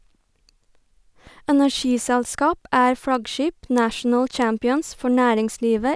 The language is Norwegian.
Energiselskap er flaggskip, «national champions», for næringslivet